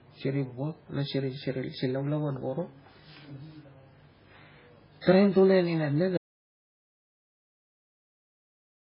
si ri wuak na si laulauan ko ro. Tun gule ni ri papa